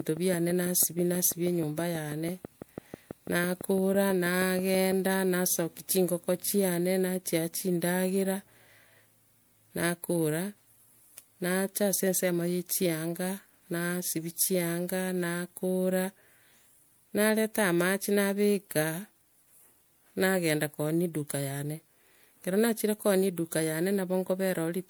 biane, nasibia, nasibia enyomba yane, nakora, nagenda, nasaboki chingoko chiane, nachia chindagera nakoora, nacha nase ensemo ye chianga, nasibi chianga, nakoora, nareta amache nabeka nagenda koonia eduka yane, kero nachire koonia eduka yaane, nabo nkobera oo